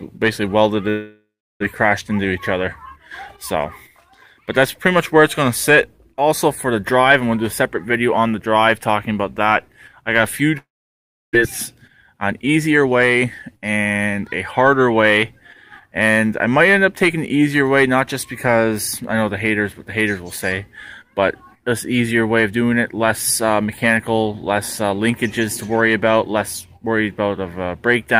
basically welded it they crashed into each other. So, but that's pretty much where it's going to sit. Also for the drive, I'm going to do a separate video on the drive talking about that. I got a few ideas, an easier way and a harder way and I might end up taking the easier way, not just because I know the haters, what the haters will say, but this easier way of doing it, less uh, mechanical, less uh, linkages to worry about, less worried about of uh, breakdown,